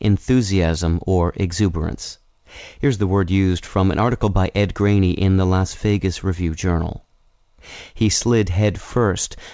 enthusiasm or exuberance. Here's the word used from an article by Ed Graney in the Las Vegas Review Journal. He slid head first,